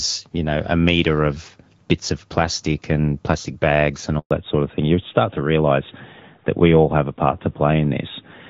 there's you know a meter of bits of plastic and plastic bags and that sort of thing. You start to realise that we all have a part to play in this.